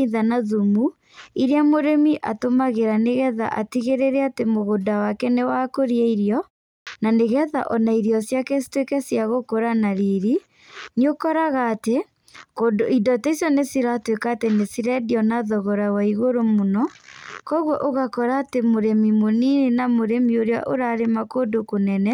na thumu, iria mũrĩmi atũmagĩra nĩgetha atigĩrĩre atĩ mũgũnda wake nĩ wakũria irio, na nĩgetha ona irio ciake cituĩke cia gũkũra na riri, nĩ ũkoraga atĩ kũndũ indo ta icio nĩ ciratuĩka atĩ nĩ cirendio na thogora wa igũrũ mũno. Koguo ũgakora atĩ mũrĩmi mũnini, na mũrĩmi ũrĩa ũrarĩma kũndũ kũnene